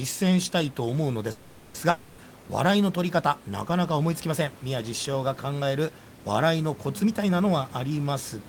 実践したいと思うのです笑いの取り方、なかなか思いつきません。宮実証が考える笑いのコツみたいなのはあります